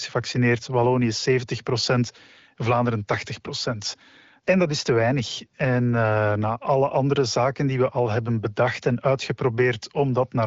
gevaccineerd, Wallonië 70%, Vlaanderen 80%. En dat is te weinig. En eh, na alle andere zaken die we al hebben bedacht en uitgeprobeerd om dat naar